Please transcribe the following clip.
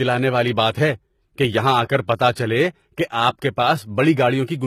دلانے والی بات ہے کہ یہاں آ کر پتہ چلے کہ آپ کے پاس بڑی گاڑیوں کی